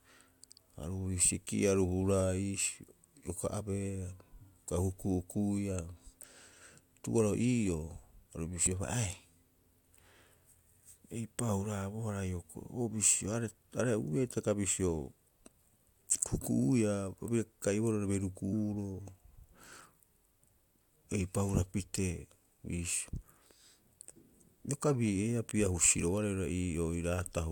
aru miusikiia a huraae iisio ioka abeea ioka hukuhukuia. Tu'uoaroha ii'oo, aru bisiobaa ae eipa huraboohara hioko'i o bisio are- are uiia hitaka bisio huku'uia a bira kaibohara beru ku'uku'uro eipa hurapitee iisio. Ioka bii'eea opiia husiroare oirare ii'oo ii raatao